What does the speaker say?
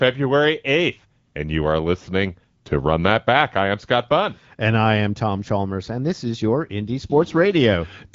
February 8th, and you are listening to Run That Back. I am Scott Bunn. And I am Tom Chalmers, and this is your Indie Sports Radio.